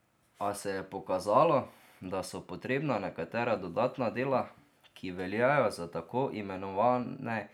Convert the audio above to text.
A se je pokazalo, da so potrebna nekatera dodatna dela, ki veljajo za tako imenovane